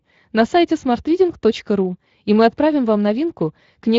на сайте smartreading.ru, и мы отправим вам новинку – книгу